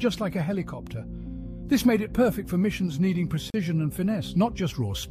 just like a helicopter. This made it perfect for missions needing precision and finesse, not just raw